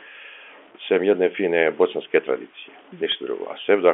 sem jedne fine bosanske tradicije, mm. ništa drugo. A Sevdah